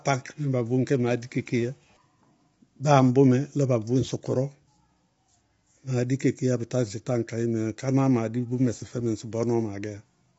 táa aŋkɛ mɛ, ñ ba vóŋ kɛ, maá dikɛ kéé yá. Báa ambʋmɛ lɔ ba vóŋ sɔkɔrɔ, maá dikɛ kéé yá. Bʋ tá sɩ táŋ kayé wɔ, kánáá maá di bʋ mɛsɩ fɛmɛ ŋsɩbɔɔ maa gɛ yá.